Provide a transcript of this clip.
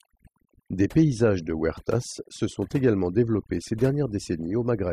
Des paysages de huertas se sont également développés ces dernières décennies au Maghreb.